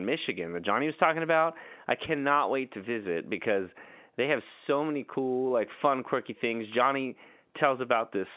Michigan that Johnny was talking about, I cannot wait to visit because they have so many cool, like fun, quirky things. Johnny tells about this